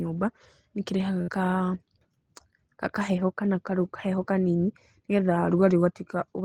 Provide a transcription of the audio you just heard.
nyumba nĩ kĩrehaga kaheho kana kaheho kanini nĩ getha ũrugarĩ